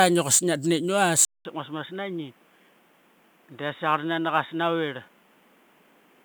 ba quasik ngi was i quasik masmas nangi, de saqarl nana qatas navirl,